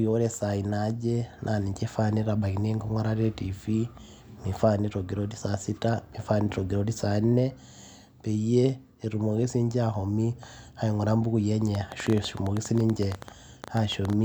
ore sai naaje na ninche ifaa peitabakini enkingurata e tv mifaa nitogiroiti saa sita ,mifaa nitogirori saa nne ,peyie etumoki sinche aitum aingura mbukui enye arashu etumoki sininche ashomi